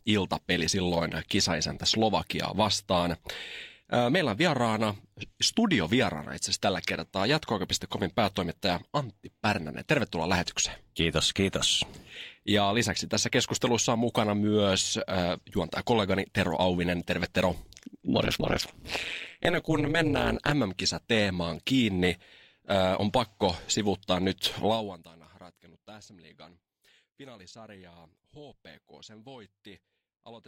iltapeli silloin kisaisäntä Slovakiaa vastaan. Meillä on vieraana, studiovieraana itse asiassa tällä kertaa, jatkoaika.comin päätoimittaja Antti Pärnänen. Tervetuloa lähetykseen. Kiitos, kiitos. Ja lisäksi tässä keskustelussa on mukana myös äh, juontaja kollegani Tero Auvinen. Terve Tero. Morjes, morjes. Ennen kuin mennään MM-kisateemaan kiinni, äh, on pakko sivuttaa nyt lauantaina ratkennut SM-liigan finaalisarjaa. HPK sen voitti.